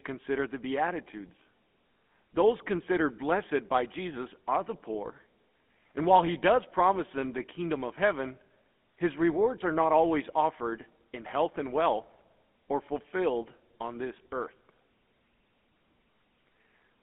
consider the Beatitudes. Those considered blessed by Jesus are the poor, and while he does promise them the kingdom of heaven, his rewards are not always offered in health and wealth or fulfilled on this earth.